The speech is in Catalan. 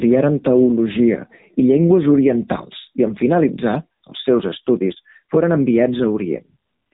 Estudiaren teologia i llengües orientals i en finalitzar els seus estudis foren enviats a Orient.